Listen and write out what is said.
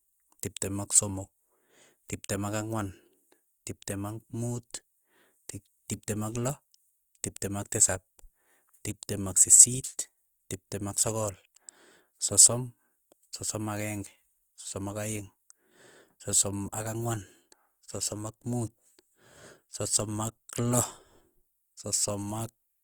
tiptem ak somok, tiptem ak ang'wan, tiptem ak muut, tiptem ak loo, tiptem ak tisap, tiptem ak sisiit, tiptem ak sogol, sosom, sosom akenge, sosom ak aeng', sosom ak ang'wan, sosom ak muut, sosom ak loo, sosom ak